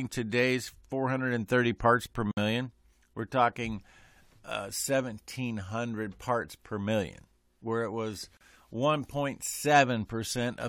today's 430 parts per million. We're talking uh, 1,700 parts per million, where it was 1.7% of